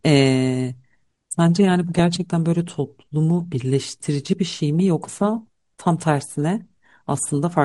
Eee, sence yani bu gerçekten böyle toplumu birleştirici bir şey mi yoksa tam tersine aslında